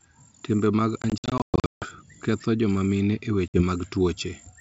Timbe mag anjao e ot ketho joma mine e weche mag tuoche.